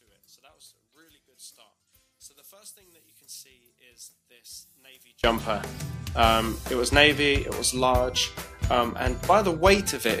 to it. So that was a really good start. So the first thing that you can see is this navy jumper. Um, it was navy, it was large, um, and by the weight of it,